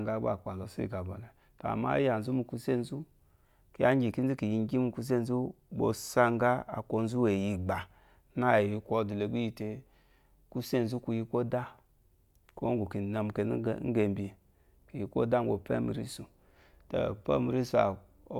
gba akpala osu igabole ama iya zumu kuse zu kiya gi kizu ki yi gimu kuse zu kiya gi kizu ki yi gi mu kuse zu osaga aku ozu we yi igba na eyi kodulegbeyite kuse zu kuyi koda kuwu ugu ki no mukeya igibi kiyi koda ngɔ opeme mi iyi risu to ope memi yirisu awu